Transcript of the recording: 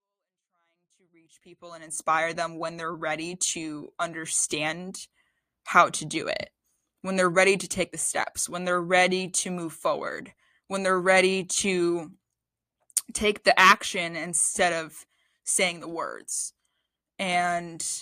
and trying to reach people and inspire them when they're ready to understand how to do it when they're ready to take the steps, when they're ready to move forward, when they're ready to take the action instead of saying the words. And